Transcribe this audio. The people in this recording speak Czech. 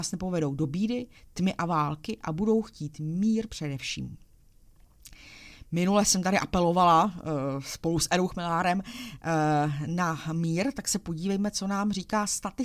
nepovedou do bídy, tmy a války a budou chtít mír především. Minule jsem tady apelovala eh, spolu s Erou Chmelárem eh, na mír, tak se podívejme, co nám říká